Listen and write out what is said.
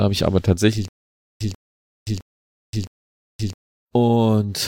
glaube ich, aber tatsächlich Und